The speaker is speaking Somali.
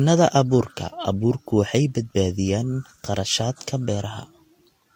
abuurka abuurku waxay badbaadiyaan kharashaadka beeraha.